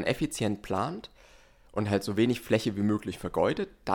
effizient plant und halt so wenig Fläche wie möglich vergeudet, dann